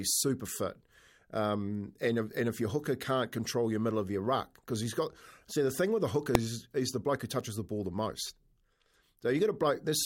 super fit. Um, and, if, and if your hooker can't control your middle of your ruck, because he's got, see, the thing with the hooker is he's the bloke who touches the ball the most. So you got a bloke, this is